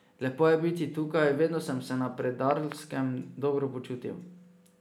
Lepo je biti tukaj, vedno sem se na Predarlskem dobro počutil.